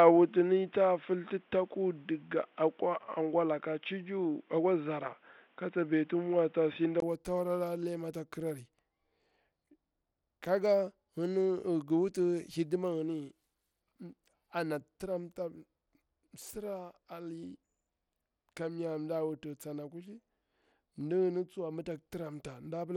tsa filti taku akwa zara laka chuchu kata beti mwa, tasi ndakwa tawa lari lema a ta kira ri, kaga ngi wuti hidima ngini a na tiramta msira di kamnya da wut kuthli, mdini tsuwa mi tsak tiramta nɗa pila